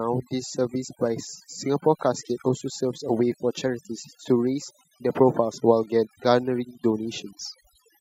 now this service by Singapore Casket also serves as a way for charities to raise their profiles while garnering donations